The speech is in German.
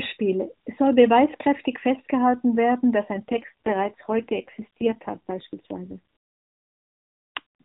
Beispiel: Es soll beweiskräftig festgehalten werden, dass ein Text bereits heute existiert hat, bspw.